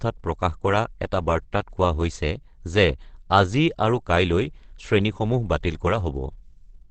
পৃষ্ঠাত প্ৰকাশ কৰা এটা বাৰ্তাত কোৱা হৈছে যে আজি আৰু কাইলৈ ​​শ্ৰেণীসমূহ বাতিল কৰা হ’ব।